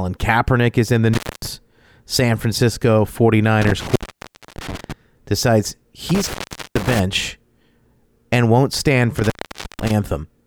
Kaepernick is in the news. San Francisco 49ers decides he's bench and won't stand for anthem.